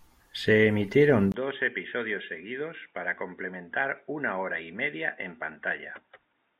Se emitieron dos episodios seguidos para complementar una hora y media en pantalla.